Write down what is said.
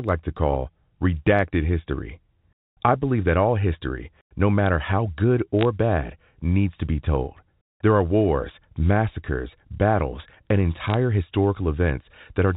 like to call redacted history. I believe that all history, no matter how good or bad, needs to be told there are wars, massacres, battles, and entire historical events that are